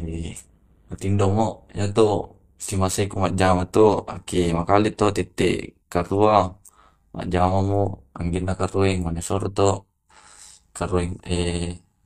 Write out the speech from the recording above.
eh matindomo iyato simase ko majama to pake makale to tette karua manjama mo angkena karoeng mane masoro to karoeng eh